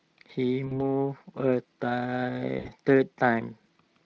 he moved A third time